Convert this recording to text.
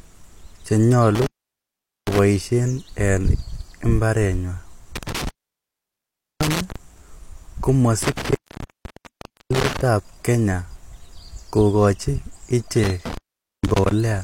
chenyolu koboishen en imbareet nywaan, komosikyin ab kenya kogochi icheek imbolea